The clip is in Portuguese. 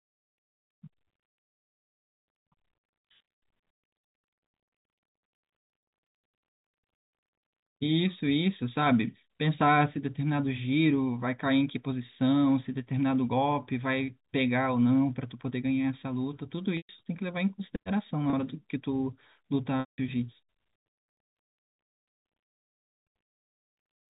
Isso, isso, sabe? Pensar se determinado giro vai cair em que posição, se determinado golpe vai pegar ou não para tu poder ganhar essa luta, tudo isso tem que levar em consideração na hora do, que tu lutar jiu-jitsu.